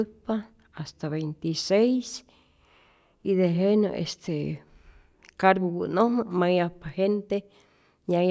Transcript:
hasta veintiseis y tejenä este cargu'pä'nojmä mayajpa gente,